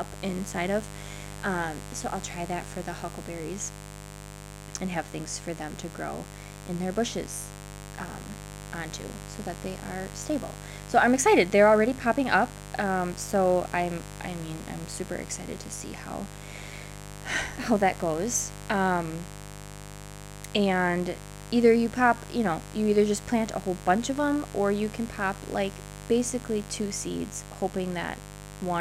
up inside of. Um, so I'll try that for the huckleberries and have things for them to grow in their bushes um, onto so that they are stable. So I'm excited. They're already popping up. Um, so I'm I mean I'm super excited to see how how that goes. Um, and either you pop, you know, you either just plant a whole bunch of them or you can pop like basically two seeds hoping that one